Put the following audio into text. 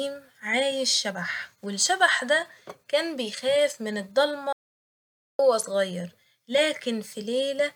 عايش شبح ، والشبح ده كان بيخاف من الضلمة وهو صغير لكن في ليلة